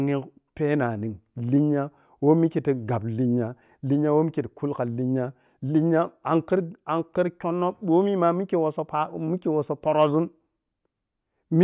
penamim kha lenya wei mikke ta gab lenya, lenya wei mikke ta kulgi kha lenya, lenya ang kerang ke-kyonno mɓomina mikke wosso paro mikke wosso porozun mikke